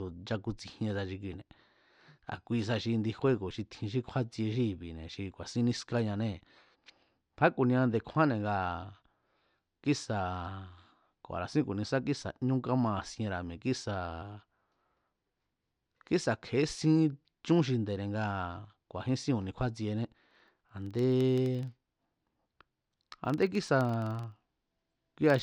tu̱ nchakutsijiensa xi kuine̱ a̱ kuisa xi indi júégo̱ xi jin xí kjúátsie xí i̱bi̱ne̱ xi ku̱a̱sín nískañanée̱. Sá ku̱nia nde̱kjúanne̱ ngaa̱ kísa̱ ku̱a̱ra̱sín ku̱nisa kísa̱ ñú kámaasienra̱ mi̱e̱ kísa̱, kísa̱ kje̱ésín chún xinde̱ne̱ ngaa̱ ku̱a̱jínsín ku̱ni kjúátsiené a̱ndé, a̱ndé kísa̱ kuia̱